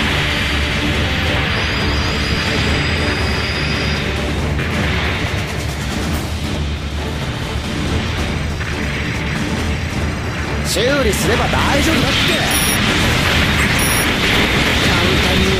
修理すれば大丈夫だって簡単に